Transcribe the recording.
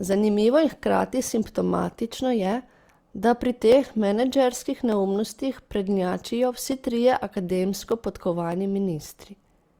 Zanimivo in hkrati simptomatično je, da pri teh menedžerskih neumnostih prednjačijo vsi trije akademsko podkovani ministri.